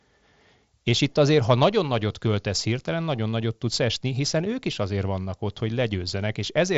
És itt azért, ha nagyon nagyot költesz hirtelen, nagyon nagyot tudsz esni, hiszen ők is azért vannak ott, hogy legyőzzenek, és ezért